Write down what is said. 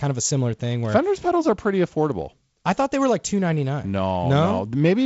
kind of a similar thing where Fender's pedals are pretty affordable. I thought they were like 299. No, no, no. Maybe